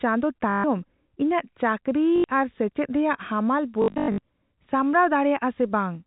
ᱪᱟᱸᱫᱳ ᱛᱟᱭᱚᱢ ᱤᱧᱟᱹᱜ ᱪᱟᱹᱠᱨᱤ ᱟᱨ ᱥᱮᱪᱮᱫ ᱨᱮᱭᱟᱜ ᱦᱟᱢᱟᱞ ᱵᱚᱡᱷᱟᱧ ᱥᱟᱢᱲᱟᱣ ᱫᱟᱲᱮᱭᱟᱜᱼᱟ ᱥᱮ ᱵᱟᱝ ᱾